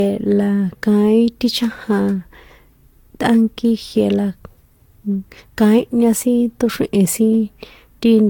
la kaín ti chájan, ṭꞌánkí jie la, kaínhña sin tóxríhin sin ti